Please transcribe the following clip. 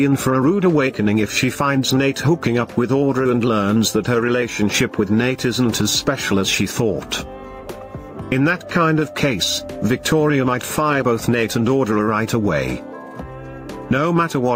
in for a rude awakening if she finds Nate hooking up with Audra and learns that her relationship with Nate isn't as special as she thought. In that kind of case, Victoria might fire both Nate and Audra right away. No matter what,